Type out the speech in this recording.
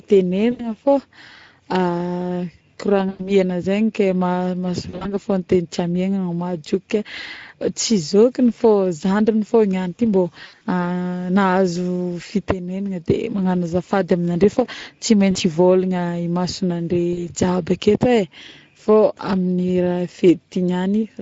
fitenegnana fô ˂hesitation˃ koragna amegna zegny ke mahasolanga fa tegny tsy amegna mahajoko ke, tsy zokigny fô zandrigny fô niagny ty mbô˂hesitation˃ nahazo fitegnegnana de magnano azafady aminareo fa tsy maintsy mivolagna imasognare jiaby aketo ee, fô amin'ny fety niagny